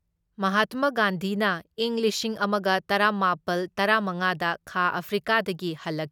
ꯃꯍꯥꯠꯃ ꯒꯥꯟꯙꯤꯅ ꯢꯪ ꯂꯤꯁꯤꯡ ꯑꯃꯒ ꯇꯔꯥꯃꯥꯄꯜ ꯇꯔꯥꯃꯉꯥꯗ ꯈꯥ ꯑꯐ꯭ꯔꯤꯀꯥꯗꯒꯤ ꯍꯜꯂꯛꯈꯤ꯫